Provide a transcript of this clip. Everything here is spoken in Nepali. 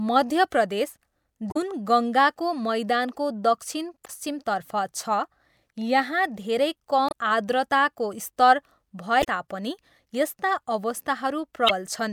मध्य प्रदेश, जुन गङ्गाको मैदानको दक्षिण पश्चिमतर्फ छ, यहाँ धेरै कम आर्द्रताको स्तर भए तापनि यस्ता अवस्थाहरू प्रबल छन्।